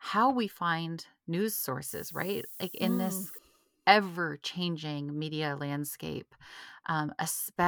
how we find news sources, right? Like in mm. this ever changing media landscape um, especially